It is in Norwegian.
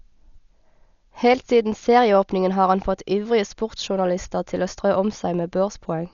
Helt siden serieåpningen har han fått ivrige sportsjournalister til å strø om seg med børspoeng.